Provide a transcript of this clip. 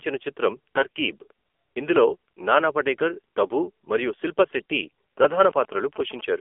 చిత్రం 'తర్కీబ్', ఇందులో నానా పటేకర్, తబూ మరియు శిల్పా శెట్టి ప్రధాన పాత్రలు పోషించారు.